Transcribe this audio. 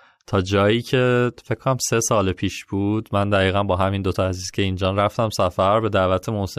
تا جایی که فکر کنم سه سال پیش بود من دقیقا با همین دوتا عزیز که اینجا رفتم سفر به دعوت محسن